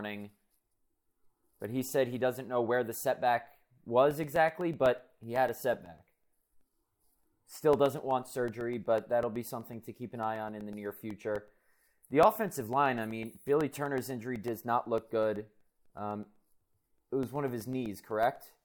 morning. But he said he doesn't know where the setback was exactly, but he had a setback. Still doesn't want surgery, but that'll be something to keep an eye on in the near future. The offensive line, I mean, Billy Turner's injury does not look good. Um, it was one of his knees, correct?